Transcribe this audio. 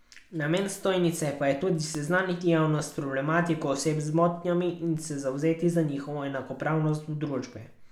Namen stojnice pa je tudi seznaniti javnost s problematiko oseb z motnjami in se zavzeti za njihovo enakopravnost v družbi.